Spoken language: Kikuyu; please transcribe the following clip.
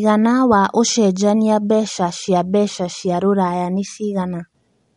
mũigana wa ũcenjanĩa mbeca cia mbeca cia rũraya nĩ cigana